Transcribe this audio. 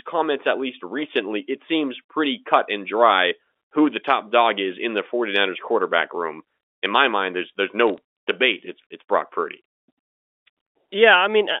comments, at least recently, it seems pretty cut and dry who the top dog is in the 49ers quarterback room. In my mind, there's there's no debate. It's it's Brock Purdy. Yeah, I mean,